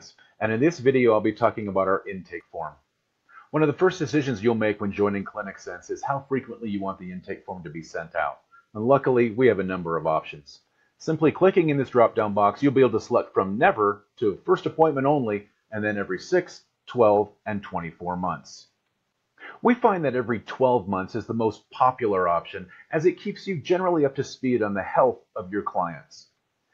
and in this video I'll be talking about our intake form. One of the first decisions you'll make when joining ClinicSense is how frequently you want the intake form to be sent out, and luckily we have a number of options. Simply clicking in this drop-down box, you'll be able to select from never to first appointment only, and then every 6, 12, and 24 months. We find that every 12 months is the most popular option, as it keeps you generally up to speed on the health of your clients.